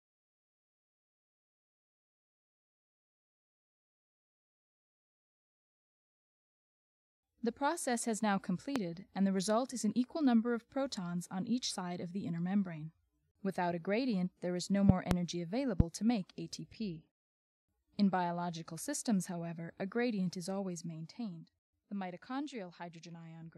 The process has now completed, and the result is an equal number of protons on each side of the inner membrane. Without a gradient, there is no more energy available to make ATP. In biological systems, however, a gradient is always maintained. The mitochondrial hydrogen ion